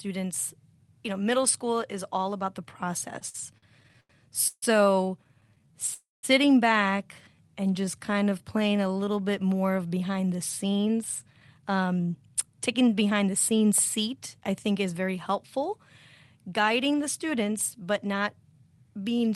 students you know middle school is all about the process so sitting back and just kind of playing a little bit more of behind the scenes um, taking behind the scenes seat i think is very helpful guiding the students, but not being so